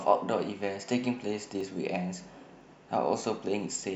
outdoor events taking place this weekends are also playing IT safe